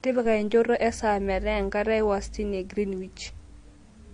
tipika enchoto esaa metaa enkata ewastani e greenwich